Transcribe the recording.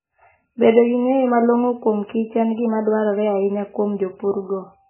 Bedo gi ng'eyo malong'o kuom kich en gima dwarore ahinya kuom jopurgo.